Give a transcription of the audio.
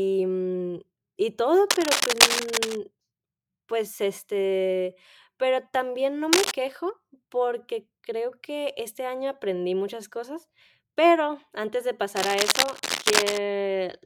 mm, y todo, pero pues, pues este, pero también no me quejo porque creo que este año aprendí muchas cosas, pero antes de pasar a eso, ¿qué